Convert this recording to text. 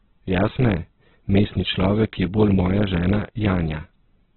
Jaz ne, mestni človek je bolj moja žena Janja.